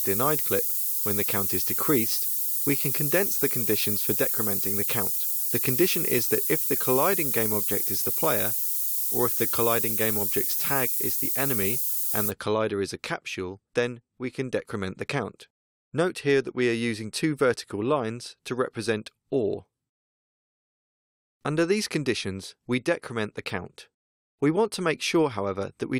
denied clip when the count is decreased, we can condense the conditions for decrementing the count. The condition is that if the colliding game object is the player, or if the colliding game object's tag is the enemy and the collider is a capsule, then we can decrement the count. Note here that we are using two vertical lines to represent OR. Under these conditions, we decrement the count. We want to make sure, however, that we